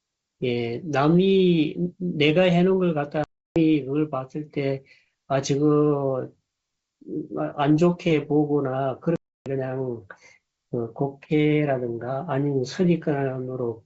예. 남이, 내가 해놓은 걸 갖다가 남이 그걸 봤을 때, 아, 지금 안 좋게 보거나, 그렇게 그냥, 그 곡해라든가, 아니면 선입견으로